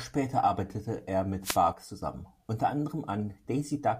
später arbeitete er mit Barks zusammen, unter anderem an Daisy